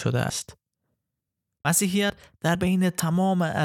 شده است مسیحیت در بین تمام